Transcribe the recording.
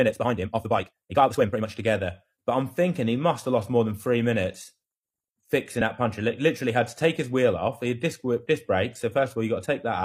minutes behind him off the bike he got out the swim pretty much together. But I'm thinking he must have lost more than three minutes fixing that puncher. Literally had to take his wheel off. He had disc, disc brake. So, first of all, you got to take that